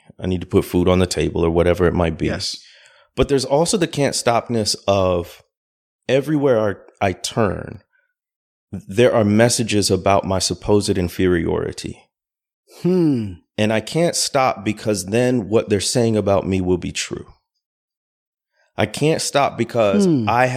I need to put food on the table or whatever it might be. Yes. But there's also the can't stopness of everywhere I, I turn, there are messages about my supposed inferiority. Hmm. And I can't stop because then what they're saying about me will be true. I can't stop because hmm. I